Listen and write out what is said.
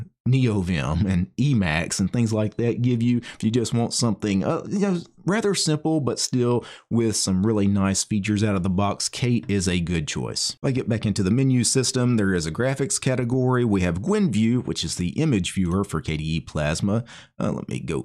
NeoVim and Emacs and things like that give you if you just want something uh, you know, rather simple but still with some really nice features out of the box, Kate is a good choice. If I get back into the menu system, there is a graphics category. We have Gwenview, which is the image viewer for KDE Plasma. Uh, let me go